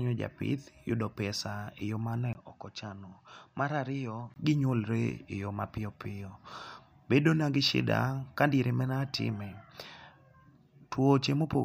japith yudo pesa eyoo mane ok ochano. Mar riyo ginywolre e yoo mapiyo piyo bedo na gi shida ka diere manatime tuoche mopogore